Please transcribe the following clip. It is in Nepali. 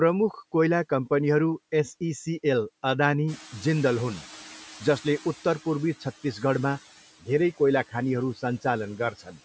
प्रमुख कोइला कम्पनीहरू एसइसिएल, अदानी, जिन्दल हुन् जसले उत्तर पूर्वी छत्तीसगढमा धेरै कोइला खानीहरू सञ्चालन गर्छन्।